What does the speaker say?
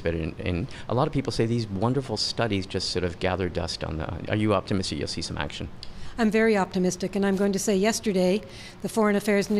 in, in, A lot of people say these wonderful studies just sort of gather dust on the. Are you optimistic you'll see some action? I'm very optimistic, and I'm going to say yesterday the Foreign Affairs and